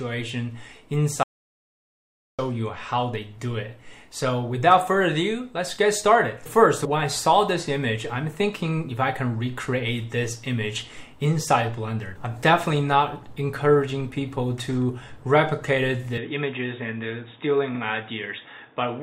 situation inside show you how they do it. So without further ado, let's get started. First, when I saw this image, I'm thinking if I can recreate this image inside Blender. I'm definitely not encouraging people to replicate the images and the stealing ideas. But